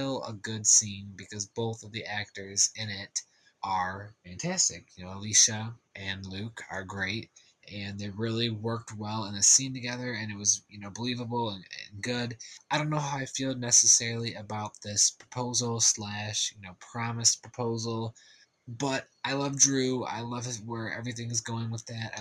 a good scene because both of the actors in it are fantastic. You know, Alicia and Luke are great, and they really worked well in the scene together, and it was, you know, believable and, and good. I don't know how I feel necessarily about this proposal slash, you know, promised proposal, but I love Drew. I love where everything is going with that. I